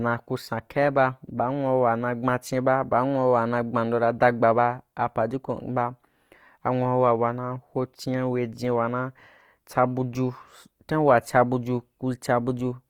na ku san kai ba baa nwua wa na gbachīn ba baa nwua wa na gbando tsa dagba ba apajukun ba anwuawa wana ho chin’a wejin wana tsa buju time we tsabuju kuī tsabuju